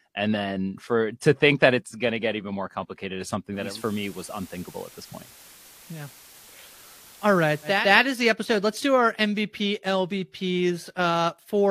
and then for to think that it's going to get even more complicated is something that at least for me was unthinkable at this point yeah all right that is the episode let's do our mvp lvps uh for